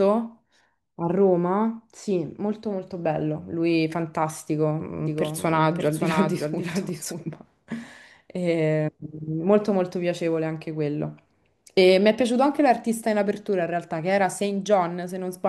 a Roma. Sì, molto molto bello. Lui fantastico, un personaggio al di là di tutto, insomma. E, molto molto piacevole anche quello. E mi è piaciuto anche l'artista in apertura, in realtà, che era Saint John, se non